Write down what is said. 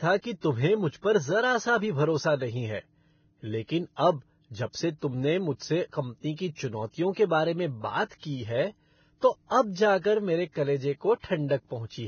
था कि तुम्हें मुझ पर ज़रा सा भी भरोसा नहीं है, लेकिन अब जबसे तुमने मुझसे कंपनी की चुनौतियों के बारे में बात की है, तो अब जाकर मेरे कलेजे को ठंडक पहुँची